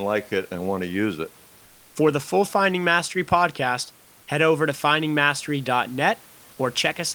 like it and want to use it. For the full Finding Mastery podcast, head over to findingmastery.net or check us